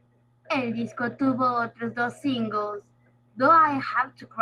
El disco tuvo otros dos singles, ""Do I Have to